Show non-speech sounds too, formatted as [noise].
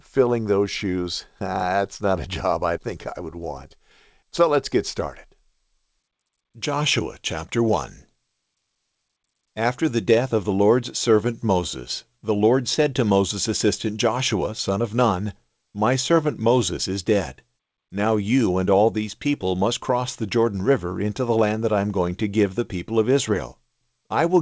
filling those shoes? [laughs] that's not a job I think I would want. So let's get started. Joshua chapter 1 After the death of the Lord's servant Moses, the Lord said to Moses' assistant Joshua, son of Nun, My servant Moses is dead. Now you and all these people must cross the Jordan River into the land that I am going to give the people of Israel. I will